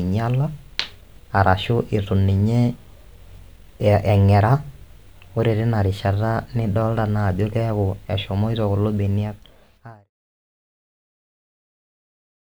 inyiala arashu itu ninye eng'era ore tina rishata nidolta naa ajo keaku eshomoito kulo beniak aaret iltung'anak naa tena siai enapare